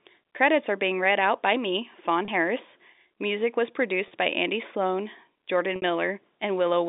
Credits are being read out by me, Fawn Harris. Music was produced by Andy Sloan, Jordan Miller, and Willow